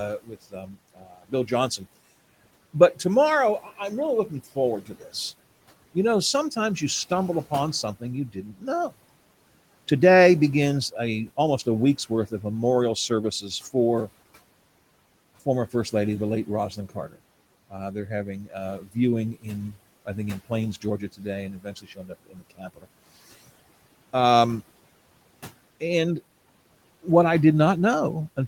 uh, with um, uh, Bill Johnson. But tomorrow I'm really looking forward to this. You know, sometimes you stumble upon something you didn't know. Today begins a almost a week's worth of memorial services for former First Lady, the late Rosalynn Carter. Uh, they're having uh, viewing in, I think, in Plains, Georgia today, and eventually showing up in the Capitol. Um, and what I did not know